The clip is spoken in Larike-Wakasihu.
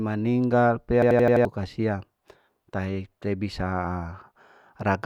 memaninggal tea kasiang tahei tei bisa aha raka